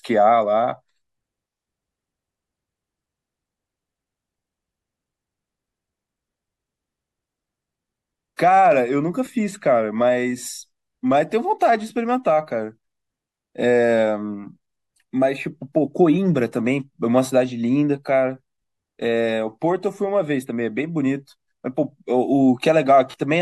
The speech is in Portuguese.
esquiar lá. Cara, eu nunca fiz, cara, mas. Mas tenho vontade de experimentar, cara. Mas, tipo, pô, Coimbra também, é uma cidade linda, cara. É, o Porto eu fui uma vez também, é bem bonito. Mas, pô, o, o que é legal aqui também